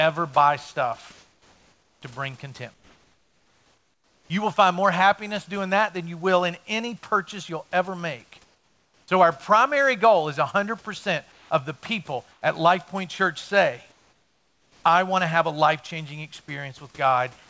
ever buy stuff to bring contentment. You will find more happiness doing that than you will in any purchase you'll ever make. So, our primary goal is 100% of the people at Life Point Church say, I want to have a life changing experience with God,